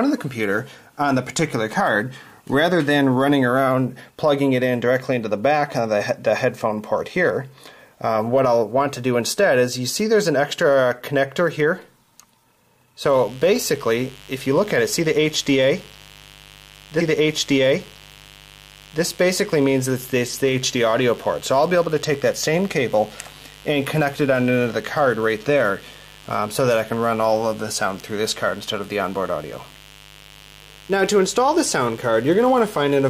of the computer on the particular card, rather than running around plugging it in directly into the back of the, the headphone port here, um, what I'll want to do instead is you see there's an extra connector here. So basically, if you look at it, see the HDA? This basically means that it's the HD audio port. So I'll be able to take that same cable and connect it onto the card right there um, so that I can run all of the sound through this card instead of the onboard audio. Now to install the sound card, you're going to want to find an